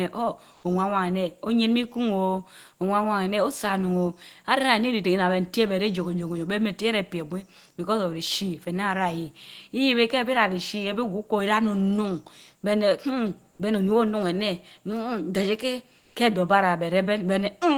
aneh huh! owaan waan aneh oyin mii kun o owaan wan aneh osanonun o arami iterite na ente bereh jeh kun jeh hun beh ma tiereh yii iyeh reh bii ra righii abi gue ira nun nun beh eneh nmm beh onii weh onun eneh hum dordieheh ka door bara berabeh ben rumn eneh